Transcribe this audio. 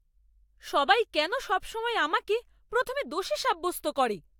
সবাই কেন সবসময় আমাকে প্রথমে দোষী সাব্যস্ত করে?